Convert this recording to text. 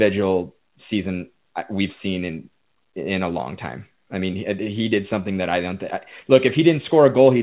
individual season uh, we've seen in, in a long time. I mean, he, he did something that I don't look, if he didn't score a goal, he'd